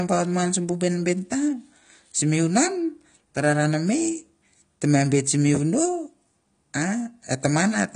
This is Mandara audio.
nambaut muan simbu binginta simi munan taranamei temebit simimunan eh taman at